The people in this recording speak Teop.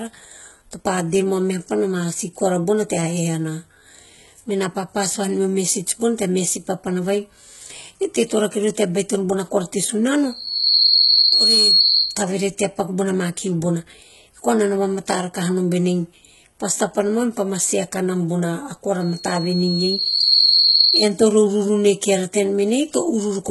pa de mau a meha papana ama si koava bona tea haihai ana mena pa pass vahave o message bona tea mea si papana vai eteie to rake rori tea baitono koara te sunano ore tavevete tea paku bona ma kiu bona. Ei koa ena na vamata rakaha vanam enei, e pastor pa nomau mepa ma share kanam bona koara mata veveiei ean tora uruvu me keara tean venei to uruvu